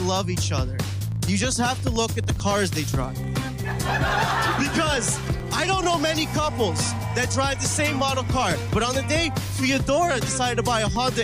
love each other. You just have to look at the cars they drive. Because I don't know many couples that drive the same model car, but on the day, Fyodora decided to buy a Honda